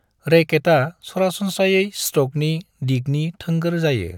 रैकेटा सरासनस्रायै स्ट्रोकनि दिगनि थोंगोर जायो।